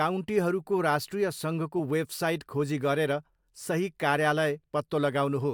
काउन्टीहरूको राष्ट्रिय सङ्घको वेबसाइट खोजी गरेर सही कार्यालय पत्तो लगाउनुहोस्।